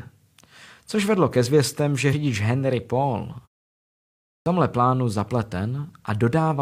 Což vedlo ke zvěstem, že řidič Henry Paul tomhle plánu zapleten a dodával